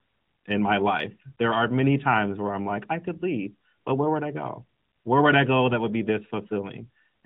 in my life. There are many times where I'm like, I could leave, but where would I go? Where would I go that would be this fulfilling?